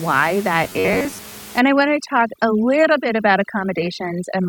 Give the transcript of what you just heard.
why that is. And I want to talk a little bit about accommodations and